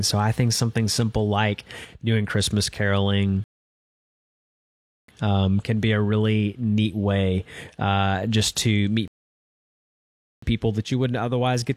so I think something simple like doing Christmas caroling um, can be a really neat way uh, just to meet people that you wouldn't otherwise get